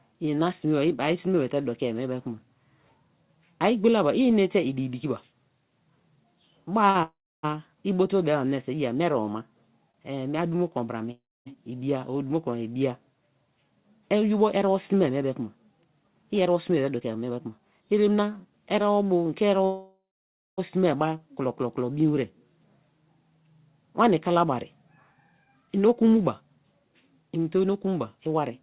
ina sme a sme ba te mie bei kma. ai gbola ba iene tei diki diki ba. bai bote bo bei menise iye mie ere-oma a dumo ku bra me ibi-a or o duma kon bra me i bi-a. oyibo erembo sme mie be kuma. i erembo sme ba te mie be kuma. erem na. erembo bu enke ere-mbo sme ba klo klo do bin wer. wani kalabari en oku mu bu, iwari.